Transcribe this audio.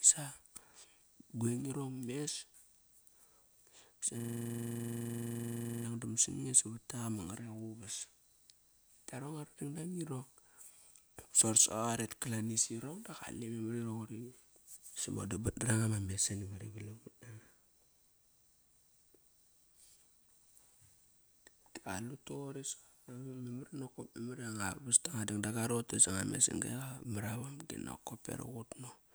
qopkisa, guveng irong mes. Sa ngareng dak sange savat kiak ama ngarek uvas. Kiarong at dangdang irong. Sosaqa qaret kalani sirong da qale memar iva irong somodam bat naranga ma mesan, ngari valang mat nanga. Da qalut toqori sa sabangang memar nokop. Memar i vast tanga dangdanga roqote sanga mesan-ga iqamar a vamgi bevaq ut nokop.